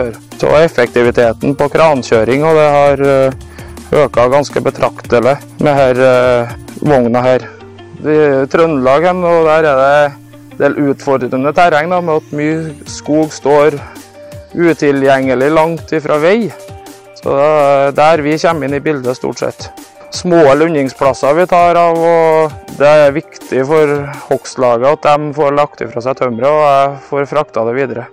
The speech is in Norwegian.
kjøre. Så effektiviteten på krankjøring og det har øka ganske betraktelig med her, eh, vogna her. I Trøndelag og der er det en del utfordrende terreng da, med at mye skog står utilgjengelig langt ifra vei. Så det er der vi kommer inn i bildet, stort sett. Små lundingsplasser vi tar av, og det er viktig for hogstlaget at de får lagt ifra seg tømmeret og jeg får frakta det videre.